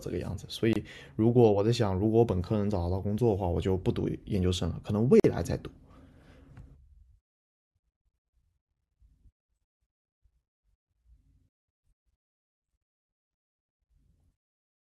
这个样子。所以，如果我在想，如果我本科能找到工作的话，我就不读研究生了，可能未来再读。